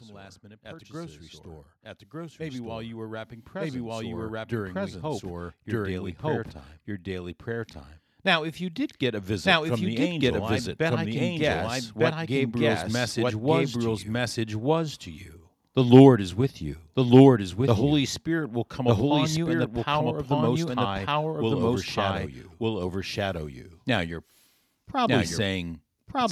last minute purchases or at the grocery store. Maybe while you were wrapping presents or during, we hope, your daily prayer time. Now, if you did get a visit from the angel, I bet I can guess what Gabriel's message was to you. The Lord is with you. The Holy Spirit will come upon you, and the power of the Most High will overshadow you. Now, you're probably saying, it